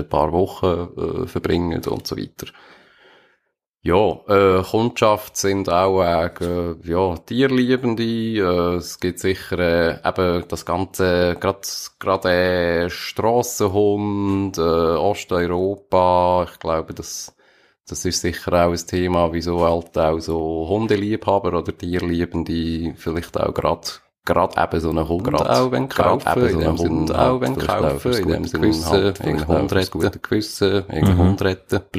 paar Wochen äh, verbringen und so weiter. Ja, äh, Kundschaft sind auch äh, ja, Tierliebende. Äh, es gibt sicher äh, eben das ganze, gerade äh, Strassenhund, äh, Osteuropa. Ich glaube, das, das ist sicher auch ein Thema, wieso halt auch so Hundeliebhaber oder Tierliebende vielleicht auch gerade gerade eben so einen Hund auch wenn kaufen. In dem Sinne halt vielleicht auch fürs gute Gewissen, irgendeinen Hund retten. Mhm.